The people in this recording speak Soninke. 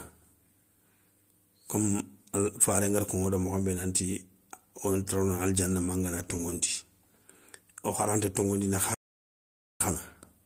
komou al faré ngada koŋoda mokho nbé nanti, wonto rono aldiana mangana toŋondi. O kha ranta toŋondini kha khanou.